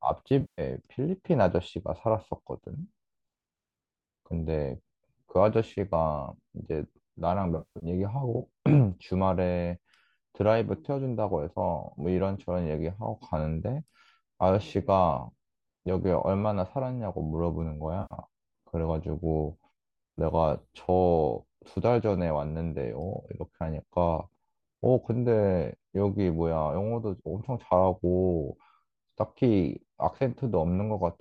앞집에 필리핀 아저씨가 살았었거든. 근데 그 아저씨가 이제 나랑 몇 번 얘기하고 주말에 드라이브 태워준다고 해서 뭐 이런저런 얘기하고 가는데 아저씨가 여기 얼마나 살았냐고 물어보는 거야. 그래가지고 내가 저 두 달 전에 왔는데요. 이렇게 하니까, 어, 근데 여기 뭐야, 영어도 엄청 잘하고, 딱히 악센트도 없는 것